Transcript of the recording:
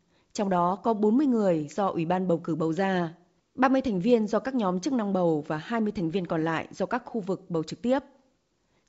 Trong đó có 40 người do Ủy ban bầu cử bầu ra, 30 thành viên do các nhóm chức năng bầu và 20 thành viên còn lại do các khu vực bầu trực tiếp.